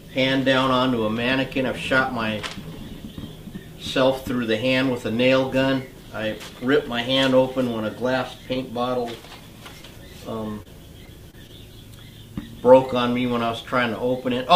hand down onto a mannequin. I've shot myself through the hand with a nail gun. I ripped my hand open when a glass paint bottle um, broke on me when I was trying to open it.